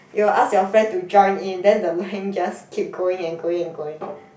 you'll ask your friend to join in then the line just keep going and going and going